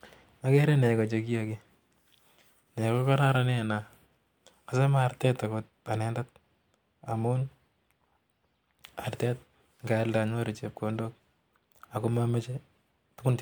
Agere negoo chegiagi negoo KO kararanen neaa Amun ngealda kenyoruu chepkondok